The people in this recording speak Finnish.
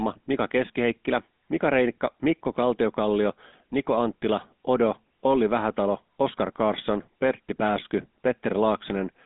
Mika Keskiheikkilä, Mika Reinikka, Mikko Kaltiokallio, Niko Anttila, Odo, Olli Vähätalo, Oskar Karsson, Pertti Pääsky, Petteri Laaksonen,